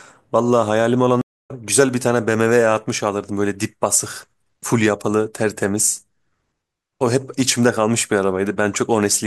vallahi hayalim olan Güzel bir tane BMW E60 alırdım böyle dip basık, full yapılı, tertemiz. O hep içimde kalmış bir arabaydı. Ben çok o nesle